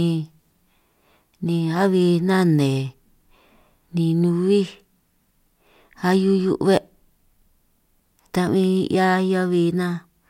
ni ni abi nane, ni nubíj ahiu hiu 'be' ta bin 'hia heabi nan,